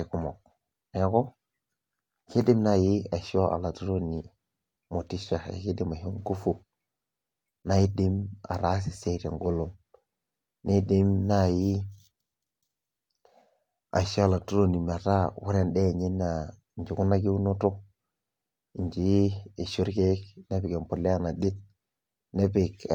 kumok neaku kidim nai aisho olaturoni motisha naidiim ataasa esiai tengolon nidim si aisho olaturoni metaa njibikunaki enturoto nji isho irkiek nepik empolea naje nepik